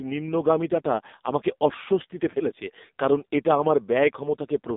নিম্নগামিতাটা আমাকে অস্বস্তিতে ফেলেছে, কারণ এটা আমার ব্যয়ক্ষমতাকে